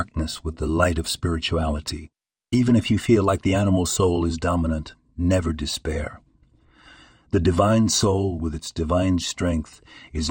darkness with the light of spirituality. Even if you feel like the animal soul is dominant, never despair. The divine soul, with its divine strength, is